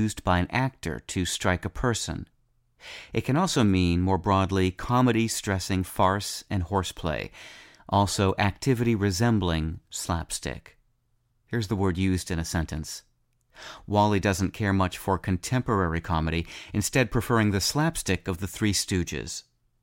used by an actor to strike a person. It can also mean, more broadly, comedy stressing farce and horseplay, also activity resembling slapstick. Here's the word used in a sentence. Wally doesn't care much for contemporary comedy, instead preferring the slapstick of the Three Stooges.